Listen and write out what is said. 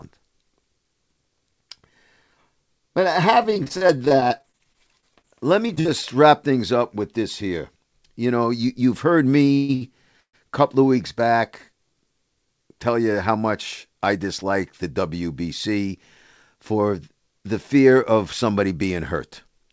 But having said that, let me just wrap things up with this here. You know, you, you've heard me a couple of weeks back tell you how much I dislike the WBC for the fear of somebody being hurt.